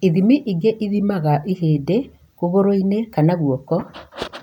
Ithimi ingĩ ithimaga ihĩndĩ kũgũrũ-inĩ kana guoko